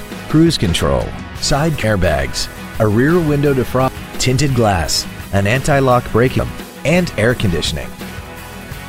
cruise control, side airbags, a rear window defroster, tinted glass, an anti-lock braking system, and air conditioning.